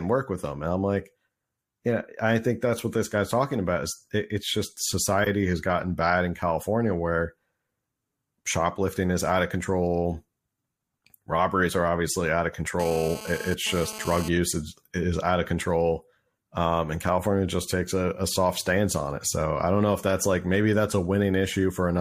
work with them and i'm like yeah i think that's what this guy's talking about is it, it's just society has gotten bad in california where shoplifting is out of control robberies are obviously out of control it, it's just drug use is out of control um, and california just takes a, a soft stance on it so i don't know if that's like maybe that's a winning issue for another